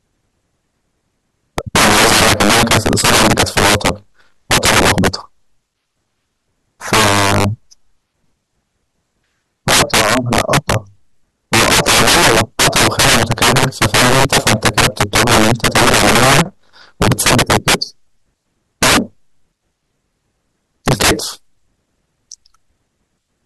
عايز اقول لك ان انا كانت الاصابه عندي كانت في الوتر وتر والاقبطه فقطع آه، لا قطع ما هو قطع ده وقطع وخلع متكرر ففاهم انت فانت كده بتضطر ان انت تعمل عمليه وبتثبت الكتف ايه الكتف